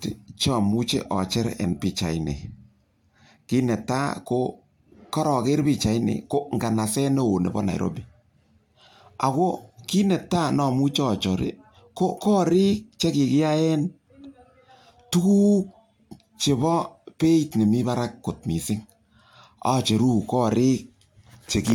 chomuche ocher en pichaini kinetaa ko koroker pichaini ko ng'anaset neoo nebo Nairobi, akoo kinetaa nomuche ocher ko korik chekikiyaen tukuk chebo beiit nemii barak kot mising, ocheru korik